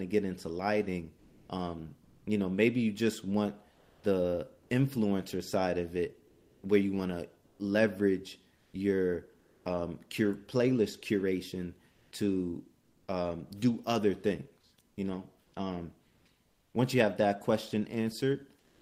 to get into lighting. Um, you know maybe you just want the influencer side of it where you want to leverage your um, cure, playlist curation to um, do other things you know um, once you have that question answered